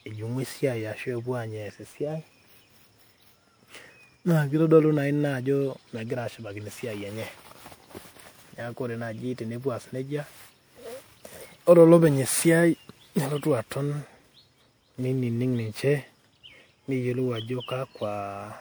ejing'u esiai ashu enepuo aany ees esiai, naa kitodolu naa ina ajo megira ashipakino esiai enye. Neeku kore naaji tenepuo aas neija, ore olopeny esiai neltu aton nining' ninje neyolou ajo kakwa